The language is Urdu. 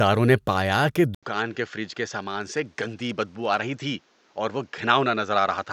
نے پایا کہ دکان کے فریج کے سامان سے گندی بدبو آ رہی تھی اور وہ گھناؤنا نظر آ رہا